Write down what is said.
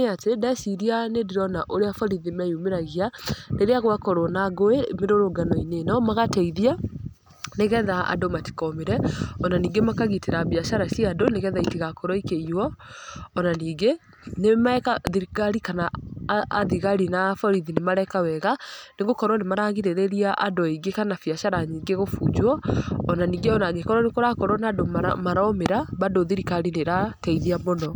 nĩ atĩ, ndeciria ndĩrona ũrĩa borithi meyumĩragia, rĩrĩa gwakorwo na ngũĩ mĩrũrũngano-inĩ ĩno magateithia nĩgetha andũ matikomĩre, ona ningĩ makagitĩra mbiacara cia andũ, nĩgetha itigakorwo ikĩiywo, ona ningĩ nĩ mekaga thirikari kana athigari na aborithi nĩ mareka wega nĩgũkorwo nĩmaragirĩrĩria andũ aingĩ kana biacara gũbunjwo, ona ningĩ ona angĩkorwo nĩ kũrakorwo na andũ maromĩra bado thirikari nĩ ĩrateithia mũno.